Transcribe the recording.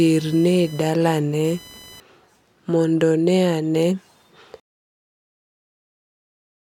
ne dalane mondo one ane